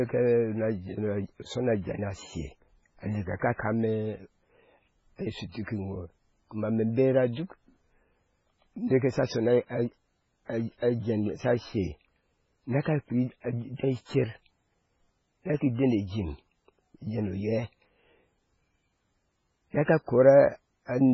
uneke na jen sha she a neke ka kama shutik iŋo kumma me bera duk uneke sha sho naájen sha she neke akpwe ide shi cer neke idene jim i dene eye neke kora a